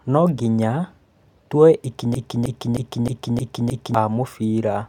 Nonginya tuoe ikinya a mũbira